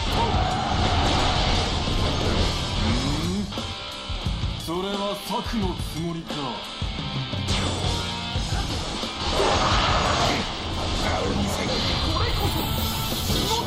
それは策のつもりか